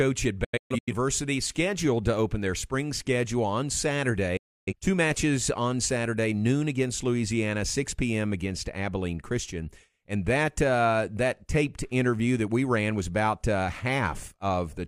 coach at Baylor University, scheduled to open their spring schedule on Saturday Two matches on Saturday, noon against Louisiana, 6 p.m. against Abilene Christian. And that uh, that taped interview that we ran was about uh, half of the